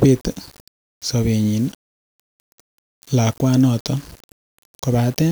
kobet sobenyin ii lakwanoton kobaten